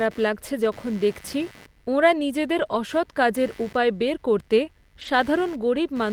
লাগছে যখন দেখছি, ওঁরা নিজেদের অসৎ কাজের উপায় বের করতে সাধারণ গরীব